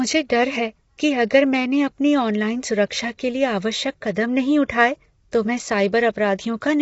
मुझे डर है कि अगर मैंने अपनी ऑनलाइन सुरक्षा के लिए आवश्यक कदम नहीं उठाए तो मैं साइबर अपराधियों का